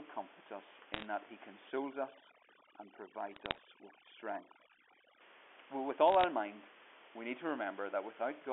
comforts us in that He consoles us and provides us with strength. Well, with all that in mind, we need to remember that without